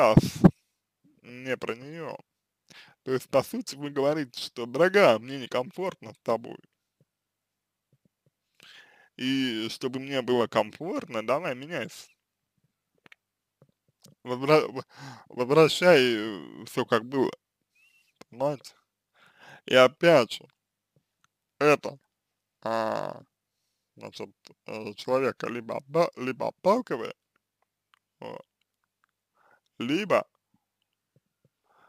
вас, не про нее. То есть, по сути, вы говорите, что, дорогая, мне некомфортно с тобой. И чтобы мне было комфортно, давай меняйся. Возвра... Возвращай э, все как было. Понимаете? И опять же, это а, значит, э, человека либо, либо отталкивает, а, либо